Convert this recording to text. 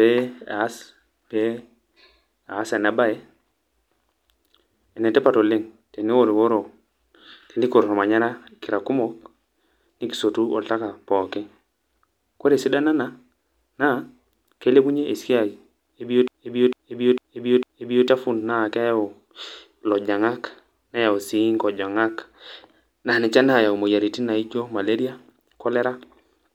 pee aas, pee aas enabae, enetipat oleng' teniworuworo, tenikior ormanyara kira kumok, nikisotu oltaka pookin. Kore esidano ena naa, kilepunye esiai ebiotisho olchafu naa keeu ilojang'ak, neeu si inkojong'ak, na ninche nayau moyiaritin naijo maleria, cholera